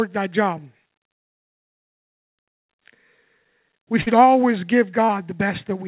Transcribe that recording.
that job? We should always give God the best that we